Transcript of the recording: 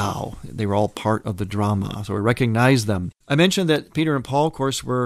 bow. They were all part of the drama, so we recognize them. I mentioned that Peter and Paul, of course, were,